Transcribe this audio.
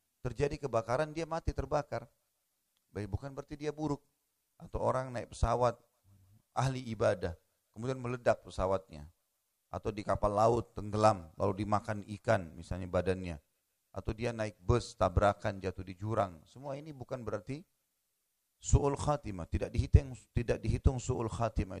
terjadi kebakaran dia mati terbakar. Baik bukan berarti dia buruk. Atau orang naik pesawat ahli ibadah, kemudian meledak pesawatnya. Atau di kapal laut tenggelam lalu dimakan ikan misalnya badannya. Atau dia naik bus tabrakan jatuh di jurang. Semua ini bukan berarti suul khatimah, tidak dihitung tidak dihitung suul khatimah